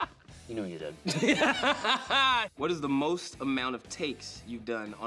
You know you did. what is the most amount of takes you've done on